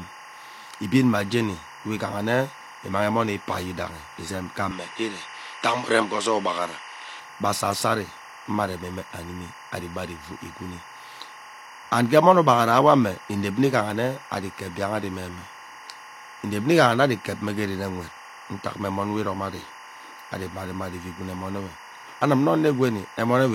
ibin mua jeni we ighaha nne imanghe emon ikpa hidahi izeem ghane iree ntak mme urem ghee ozoi ugbaghara gbe asaso ari mme aremime animi ari be ivuu igwuni. And gee emone ugbaghara wane inep nne ighane ari kep biang ari ineme inep mme ighana ari kep me ghee rene nwet ntak mme emon we ikomiari ari imaraimari igwunime emon unwe. Anum nne onok gweni emonewe